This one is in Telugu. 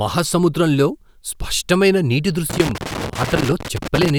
మహాసముద్రంలో స్పష్టమైన నీటి దృశ్యం మాటల్లో చెప్పలేనిది!